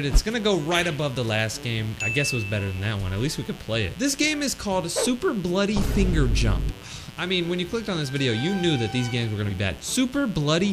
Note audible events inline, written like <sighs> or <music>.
It's gonna go right above the last game. I guess it was better than that one. At least we could play it. This game is called Super Bloody Finger Jump. <sighs> I mean, when you clicked on this video, you knew that these games were gonna be bad. Super Bloody